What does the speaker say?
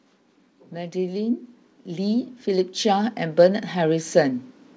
Madeleine Lee Philip Chia and Bernard Harrison